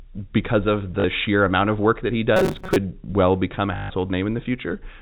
because of the sheer amount of work that he does, could well become a household name in the future.